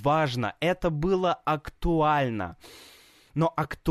важно, это было актуально. Но актуально